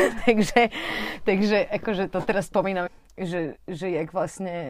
takže, takže akože to teraz spomínam že, že jak vlastne,